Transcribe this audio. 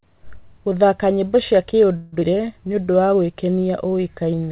Gũthaka nyĩmbo cia kĩũndũire nĩ ũndũ wa gwĩkenia ũĩkaine.